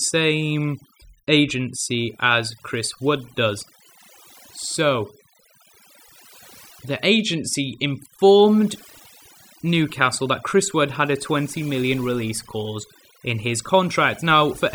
same agency as Chris Wood does. So the agency informed Newcastle that Chris Wood had a 20 million release clause in his contract. Now, for